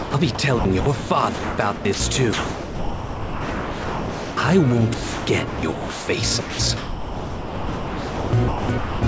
I'll be telling your father about this too. I won't forget your faces.